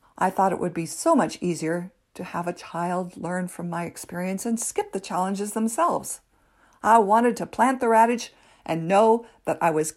I thought it would be so much easier to have a child learn from my experience and skip the challenges themselves. I wanted to plant the radish and know that I was